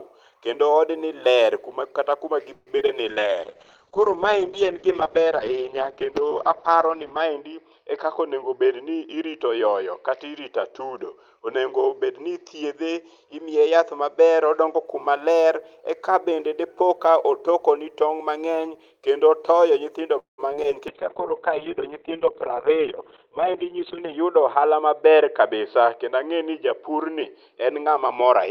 kendo odni ler kata kuma gibedeni ler koro maendi en gima ber ahinya kendo aparoni maendi e kaka onego obedni irito oyoyo kata irito atudo, onego obedni ithiedhe, imiye yath maber odongo kuma ler eka bende dipo ka otokoni tong mangeny kendo otoyo nyithindo mangeny nikech ka koro iyudo nyithindo 20 maendi nyiso ni iyudo ohala maber kabisa kendo angeni japur ni en ngama mor